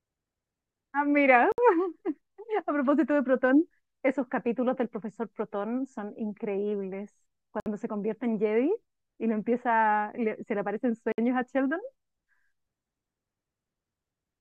Ah, mira, a propósito de protón, esos capítulos del profesor Protón son increíbles. Cuando se convierte en Jedi y lo empieza, le- se le aparecen sueños a Sheldon